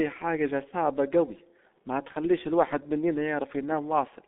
حاجة صعبة جوي متخليش الواحد منينا يعرف ينام واصل